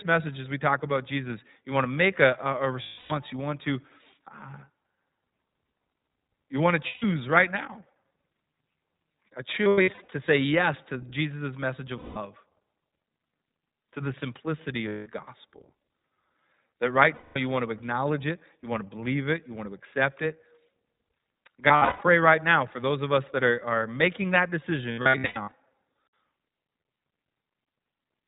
message as we talk about Jesus. You want to make a, a response. You want to uh, you want to choose right now. A choice to say yes to Jesus' message of love, to the simplicity gospel. That right you want to acknowledge it, you want to believe it, you want to accept it. God, I pray right now for those of us that are, are making that decision right now